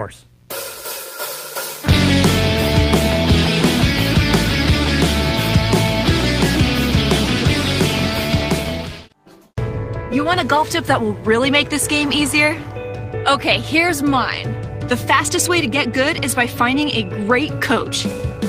course. You want a golf tip that will really make this game easier? Okay, here's mine. The fastest way to get good is by finding a great coach.